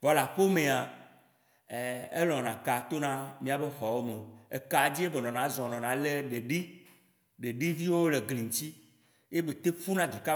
Vɔ la xomea, elɔ̃na ka tona miaƒe xɔwo me, eka dzie be nɔna zɔ nɔna le ɖeɖi, ɖeɖi viwo le gli ŋti, ye be tem ƒu na dzu kaba